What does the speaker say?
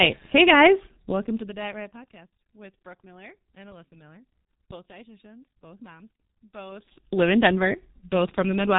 Hey, guys. Welcome to the Diet Right podcast with Brooke Miller and Alyssa Miller, both dietitians, both moms, both live in Denver, both from the Midwest